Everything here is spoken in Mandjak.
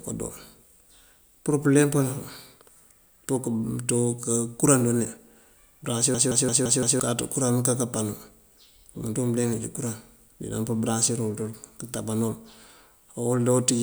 kadoo. Pur pëleempëna, fok këënţú kuraŋ done, këëbraŋáasir mëënkáaţ kuraŋ amëënka kápano. Umëënţuyun bëleeŋ ací kuraŋ, mëyëlan pëëmëraŋáasir uwël ţël këëntabanëwël owël. Odoo uţíj